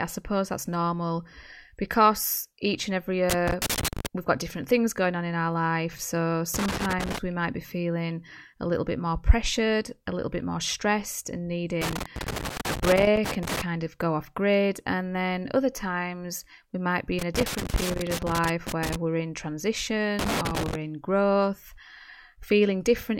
I suppose that's normal because each and every year we've got different things going on in our life. So sometimes we might be feeling a little bit more pressured, a little bit more stressed, and needing a break and to kind of go off grid. And then other times we might be in a different period of life where we're in transition or we're in growth, feeling different